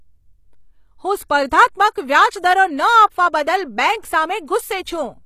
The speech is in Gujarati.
હું સ્પર્ધાત્મક વ્યાજ દરો ન આપવા બદલ બેંક સામે ગુસ્સે છું.